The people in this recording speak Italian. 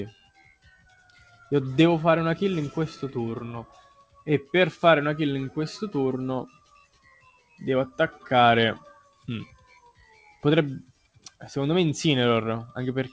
io devo fare una kill in questo turno. E per fare una kill in questo turno, devo attaccare... Hmm. Potrebbe... Secondo me Incineroar, anche